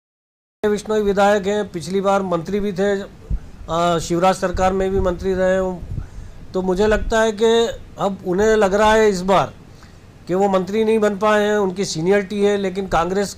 विश्नोई विधायक हैं पिछली बार मंत्री भी थे शिवराज सरकार में भी मंत्री रहे तो मुझे लगता है कि अब उन्हें लग रहा है इस बार कि वो मंत्री नहीं बन पाए हैं उनकी सीनियरिटी है लेकिन कांग्रेस